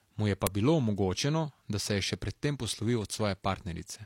Mu je pa bilo omogočeno, da se je še pred tem poslovil od svoje partnerice.